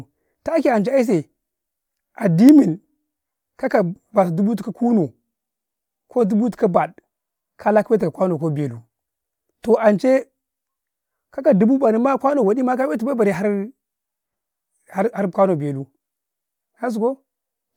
taki ancai ai'sai addimin ka kata dubu tukuu kunu, ko dubutu kau ba ɗu, kala ka wetakau kwana ko belu, toh ancay ka kata dubu ba ɗuma kwano wa ɗima ka we ɗi bay, bare har kwane belu nasi ko,